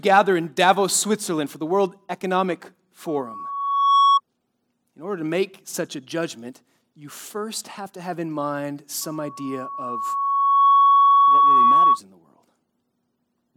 gather in Davos, Switzerland for the World Economic Forum. In order to make such a judgment, you first have to have in mind some idea of what really matters in the world.